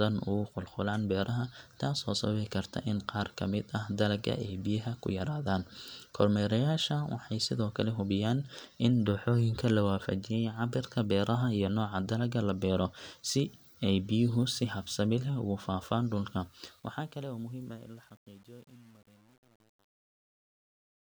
ugu qulqulaan beeraha, taasoo sababi karta in qaar ka mid ah dalagga ay biyaha ku yaraadaan. Kormeerayaasha waxay sidoo kale hubiyaan in dooxooyinka la waafajiyay cabirka beeraha iyo nooca dalagga la beero, si ay biyuhu si habsami leh ugu faafaan dhulka. Waxa kale oo muhiim ah in la xaqiijiyo in marinnada biyaha ay shaqeynayaan,